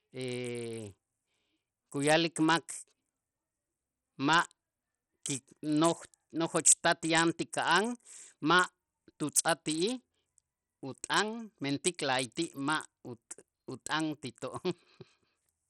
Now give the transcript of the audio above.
kuya'lik mak ma' ki noj- nojoch tat yan ti ka'an ma' tutz'aj ti'ij ut'an mentik la'ayti' ma' ut- ut'an ti to'on.